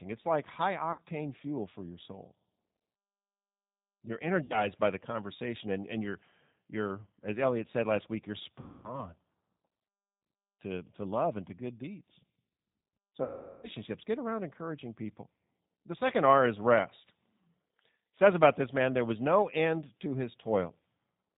It's like high octane fuel for your soul. You're energized by the conversation, and, and you're, you're, as Elliot said last week, you're spurred on to, to love and to good deeds. So, relationships, get around encouraging people. The second R is rest. It says about this man, there was no end to his toil.